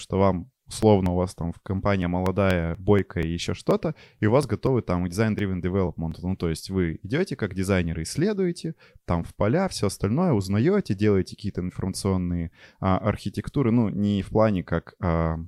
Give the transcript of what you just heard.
что вам условно у вас там в компания молодая, бойкая и еще что-то, и у вас готовы там дизайн-driven development, ну то есть вы идете как дизайнеры, исследуете, там в поля, все остальное узнаете, делаете какие-то информационные а, архитектуры, ну не в плане как а,